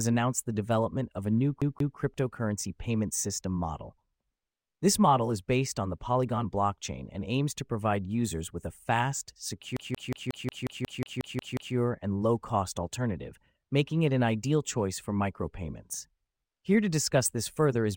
announced the development of a new cryptocurrency payment system model. This model is based on the Polygon blockchain and aims to provide users with a fast, secure, and low cost alternative, making it an ideal choice for micropayments. Here to discuss this further is